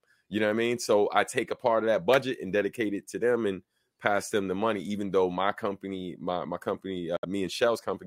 You know what I mean? So I take a part of that budget and dedicate it to them and pass them the money, even though my company, my my company, uh, me and Shell's company's